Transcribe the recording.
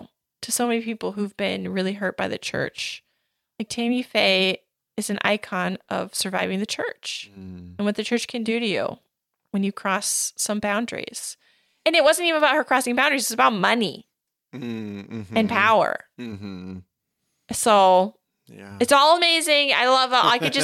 to so many people who've been really hurt by the church? Like Tammy Faye is an icon of surviving the church mm. and what the church can do to you when you cross some boundaries. And it wasn't even about her crossing boundaries, it's about money mm, mm-hmm. and power. Mm-hmm. So yeah. It's all amazing. I love it. I could just